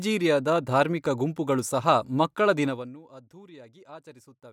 ನೈಜೀರಿಯಾದ ಧಾರ್ಮಿಕ ಗುಂಪುಗಳು ಸಹ ಮಕ್ಕಳ ದಿನವನ್ನು ಅದ್ಧೂರಿಯಾಗಿ ಆಚರಿಸುತ್ತವೆ.